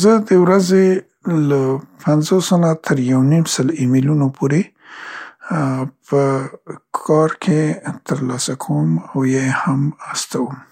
زه د ورځې له پینځوسو نه تریو نیم سلو ایمیلونو پورې، ا، په کار کې تر لاسه کوم او یا یې هم ستوم.